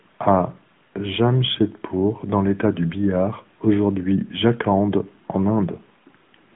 à Jamshedpur, dans l'État du Bihar, aujourd'hui Jharkhand, en Inde.